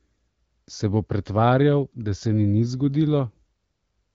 Se bo pretvarjal, da se ni nič zgodilo?